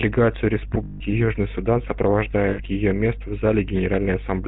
Делегацию Республики Южный Судан сопровождают к ее месту в зале Генеральной Ассамблеи.